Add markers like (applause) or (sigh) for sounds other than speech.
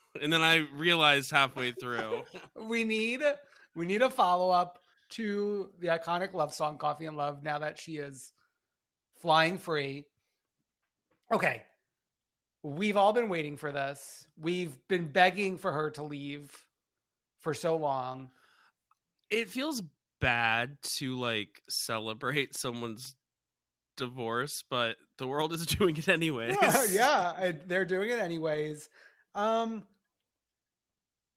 (laughs) and then I realized halfway through. we need we need a follow up to the iconic love song Coffee and Love now that she is flying free. Okay. We've all been waiting for this. We've been begging for her to leave for so long. It feels bad to like celebrate someone's divorce, but the world is (laughs) doing it anyways. Yeah, yeah they're doing it anyways. Um,